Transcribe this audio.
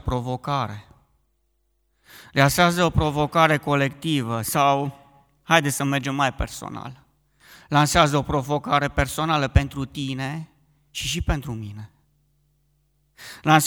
provocare. Lansează o provocare colectivă sau, haide să mergem mai personal, lansează o provocare personală pentru tine și și pentru mine.